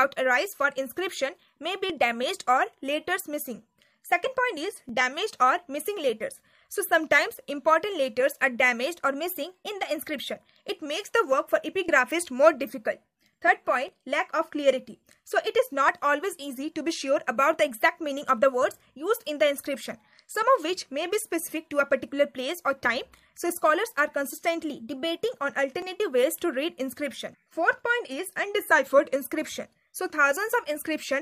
doubt arises for inscription may be damaged or letters missing. Second point is damaged or missing letters. So sometimes important letters are damaged or missing in the inscription. It makes the work for epigraphist more difficult. Third point, lack of clarity. So it is not always easy to be sure about the exact meaning of the words used in the inscription some of which may be specific to a particular place or time, so scholars are consistently debating on alternative ways to read inscription. Fourth point is undeciphered inscription. So thousands of inscriptions